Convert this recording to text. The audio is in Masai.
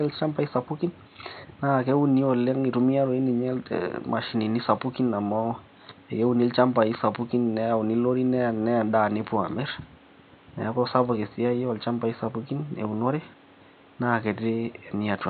ilchambai sapuki, naake keuni oleng' itumia toi ninye mashinin sapuki amu euni ilchambai sapuki neyauni ilorin neya endaa nepuo aamir. Neeku sapuk esiai olchambai sapuki eunore naa kiti eniatua